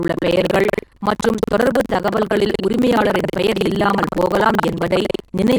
பெயர்கள் மற்றும் தொடர்புத் தகவல்களில் உரிமையாளரின் பெயர் இல்லாமல் போகலாம் என்பதை